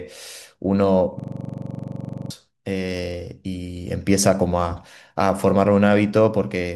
uno eh, y empieza como a, a formar un hábito porque